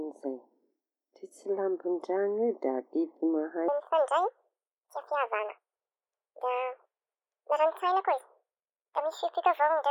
zay! Satria lambon-drano io da biby mahay mifandray tia fihavana, da maranitsaiña koa izy. Da mifiopioky avao